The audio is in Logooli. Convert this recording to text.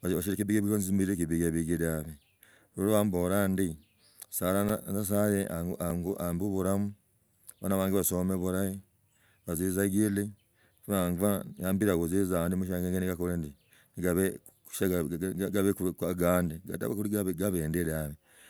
Oshiri ni gibigibigi isi mbe ne kebikibiki dabe khulwa mbola ndi sana nyasaye ambi buramu, bona bange basome burahi bazize egili, gunangwa yambira ne guziza mushangwa na gokola ndi, gabe shagabeku agandi katu guli gabende tawe